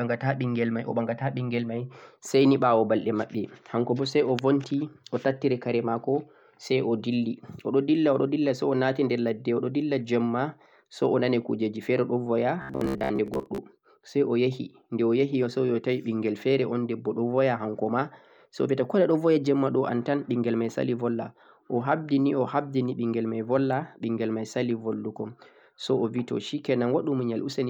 ɓangata ɓinngel may o ɓangata ɓinngel may say ni ɓa'wo balɗe maɓɓe, hanko bo say obonti o tattiri kare maako, say o dilli, o ɗo dilla, o ɗo dilla say o naati der ladde o ɗo dilla jeemma, say o nani kuujeeeji feere ɗo boya bana ndannde goɗɗo, say o yahi, ndee o yahi say o tawi ɓinngel feere un debbo ɗo boya hanko ma, say o biya ta ko waɗi a boya ta an tan, ɓinngel may sali bolla, o haɓdi ni, o haɓdi ni ɓinngel may bolla, ɓinngel may sali bollugo, say o bi to 'shikenan' waɗu muyal useni